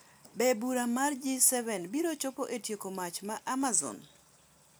Be bura mar G7 biro chopo e tieko mach ma Amazon ?